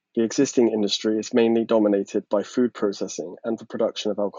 The existing industry is mainly dominated by food-processing and the production of